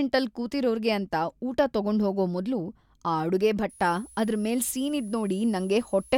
ಕೂತಿರೋರ್ಗೆ ಅಂತ ಊಟ ತಗೊಂಡ್ಹೋಗೋ ಮೊದ್ಲು ಆ ಅಡುಗೆ ಭಟ್ಟ ಅದ್ರ್ ಮೇಲೆ ಸೀನಿದ್‌ ನೋಡಿ ನಂಗೆ ಹೊಟ್ಟೆ